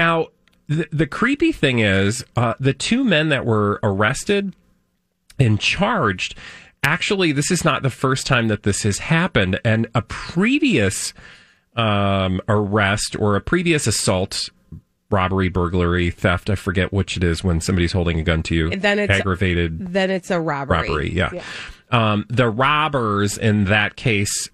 now, the, the creepy thing is uh, the two men that were arrested and charged actually, this is not the first time that this has happened, and a previous um, arrest or a previous assault robbery, burglary, theft. I forget which it is when somebody's holding a gun to you. then it's aggravated. Then it's a robbery. Robbery, yeah. yeah. Um, the robbers in that case